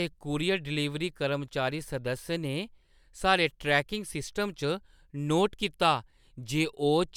courier delivery कर्मचारी सदस्य ने साढ़े ट्रैकिंग सिस्टम च नोट कीता जे ओह्